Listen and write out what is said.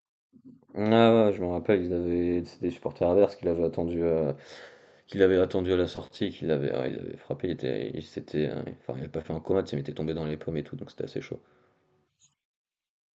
Ah ouais, je me rappelle, ils avaient, c'est des supporters adverses qui l'avaient attendu, euh, qui l'avaient attendu à la sortie, qui l'avaient, euh, ils l'avaient frappé, il était, il s'était, euh, enfin, il n'avait pas fait un coma, tu sais, mais il était tombé dans les pommes et tout, donc c'était assez chaud.